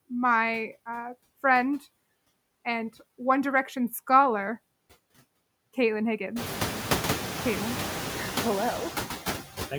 my uh, friend and One Direction scholar, Caitlin Higgins. Caitlin. Hello. Thanks